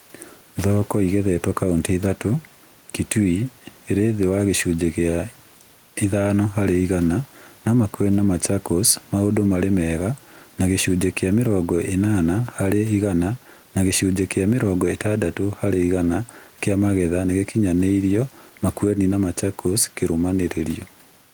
Thoroko igethetwo kauntĩ ithatũ, Kitui ĩrĩ thĩ wa gĩcunjĩ gĩa ithano harĩ igana no Makueni na Machakos maũndũ marĩ mega na gĩcunjĩ kĩa mĩrongo ĩnana harĩ igana na gĩcunjĩ kĩa mĩrongo ĩtandatũ harĩ igana kĩa magetha nĩgĩakinyanĩirio Makueni na Machakos kĩrũmanĩrĩrio